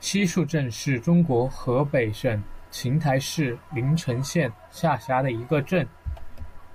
西竖镇是中国河北省邢台市临城县下辖的一个镇。